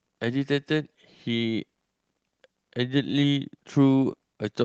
agitated he allegedly threw a